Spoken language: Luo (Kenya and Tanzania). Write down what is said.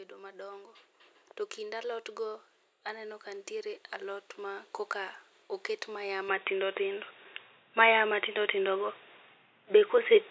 madongo. To ekind alot go, aneno ka nitiere alot ma koka oket ma ya matindo tindo. Ma ya matindo tindo go be koseti